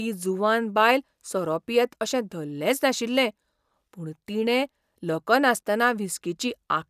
ती जुवान बायल सोरो पियेत अशें धल्लेंच नाशिल्लें, पूण तिणे लकनासतना व्हिस्कीची